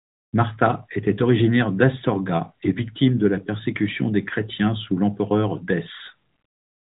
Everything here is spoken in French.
Martha était originaire d'Astorga et victime de la persécution des chrétiens sous l'empereur Dèce.